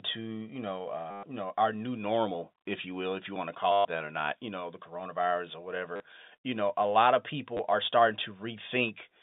into, you know, uh, you know, our new normal, if you will, if you want to call it that or not, you know, the coronavirus or whatever, you know, a lot of people are starting to rethink,